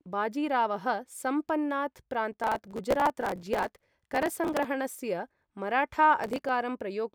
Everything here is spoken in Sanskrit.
बाजीरावः सम्पन्नात् प्रान्तात् गुजरात् राज्यात् करसङ्ग्रहणस्य मराठा अधिकारं प्रयोक्तुं